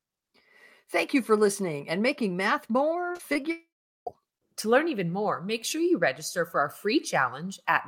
Thank you for listening and making math more figure To learn even more, make sure you register for our free challenge at